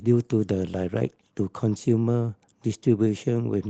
due to the direct to consumer distribution with